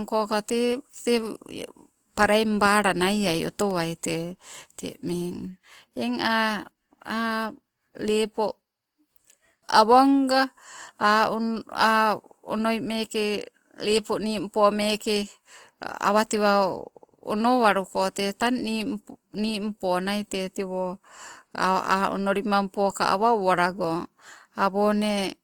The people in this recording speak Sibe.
tekaa palainbala naiai otoai. Eng aanoi, aonoi mekee lepoo mekee nimpoo mekee awatewa onowalluko, tee tang nimponai tee teewo aonolima mmpo awa owalago awo nee.